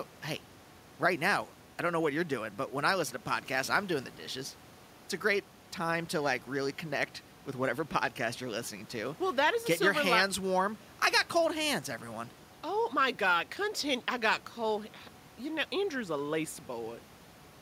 hey, right now I don't know what you're doing, but when I listen to podcasts, I'm doing the dishes it's a great time to like really connect with whatever podcast you're listening to. Well, that is get your hands li- warm. I got cold hands, everyone. Oh my God! Continue. I got cold. You know, Andrew's a lace boy.